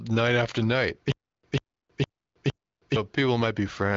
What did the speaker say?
night after night, so people might be friends,